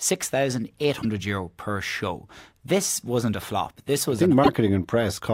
6,800 euro per show. This wasn't a flop. This was. I think marketing and press